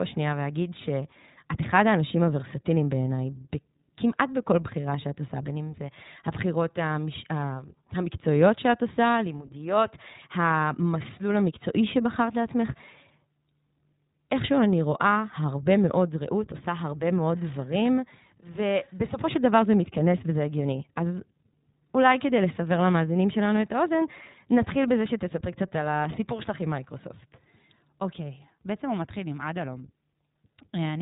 שנייה ואגיד שאת אחד האנשים הוורסטיליים בעיניי, כמעט בכל בחירה שאת עושה, בין אם זה הבחירות המש... המקצועיות שאת עושה, הלימודיות, המסלול המקצועי שבחרת לעצמך. איכשהו אני רואה הרבה מאוד רעות, עושה הרבה מאוד דברים, ובסופו של דבר זה מתכנס וזה הגיוני. אז אולי כדי לסבר למאזינים שלנו את האוזן, נתחיל בזה שתספרי קצת על הסיפור שלך עם מייקרוסופט. אוקיי, okay. בעצם הוא מתחיל עם אדלום. אה,